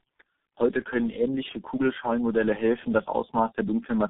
Heute können ähnliche Kugelschalen-Modelle helfen, das Ausmaß der Dunklen